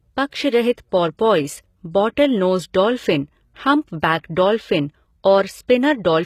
पक्षरहित porpoise, bottlenose dolphin, humpback dolphin और spinner